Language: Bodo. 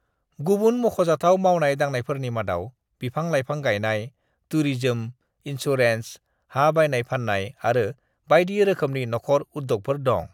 "गुबुन मख'जाथाव मावनाय-दांनायफोरनि मादाव बिफां-लाइफां गायनाय, टुरिजम, इन्सुरेन्स, हा बायनाय-फाननाय आरो बायदि रोखोमनि नखर उद्यगफोर दं।"